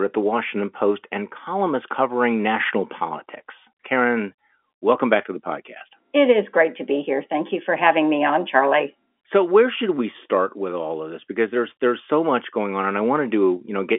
at the Washington Post and columnist covering national politics. Karen, welcome back to the podcast. It is great to be here. Thank you for having me on, Charlie. So where should we start with all of this? Because there's there's so much going on, and I want to do you know get